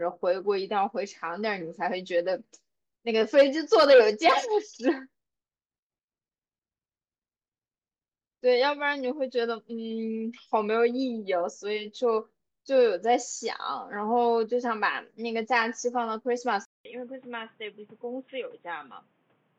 着回国一定要回长点儿，你才会觉得那个飞机坐的有价值。对，要不然你会觉得，嗯，好没有意义哦，所以就就有在想，然后就想把那个假期放到 Christmas Day，因为 Christmas Day 不是公司有假嘛，